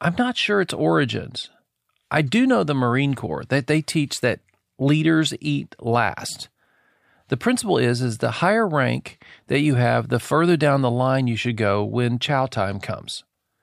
I'm not sure its origins. I do know the Marine Corps that they teach that leaders eat last. The principle is is the higher rank that you have, the further down the line you should go when chow time comes.